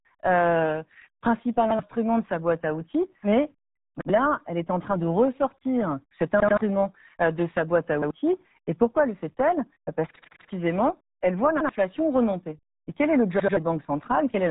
euh, principal instrument de sa boîte à outils, mais bah là, elle est en train de ressortir cet instrument euh, de sa boîte à outils. Et pourquoi le fait-elle bah Parce que précisément, elle voit l'inflation remonter. Et quel est le job des banques centrales Quelle est